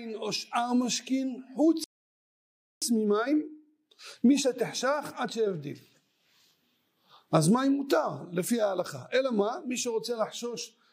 או שאר משכין חוץ ממים מי שתחשך עד שיבדיל. אז מים מותר לפי ההלכה. אלא מה? מי שרוצה לחשוש